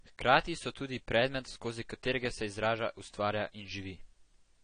Hkrati so tudi predmet, skozi katerega se izraža, ustvarja in živi.